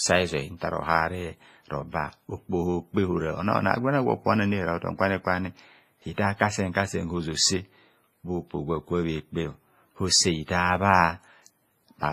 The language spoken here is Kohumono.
so a'hizoi nta rohare roba okpoho okpe ora ona onor a'gwen gwo ko na rehara hotom kwani hitar kasen kasen ojo se bha okpoho gwa kubho bhe kpe ose hitar bha